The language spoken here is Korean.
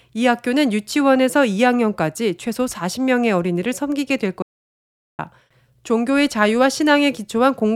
이 학교는 유치원에서 2학년까지 최소 40명의 어린이를 섬기게 될 합니다. 종교의 자유와 신앙에 기초한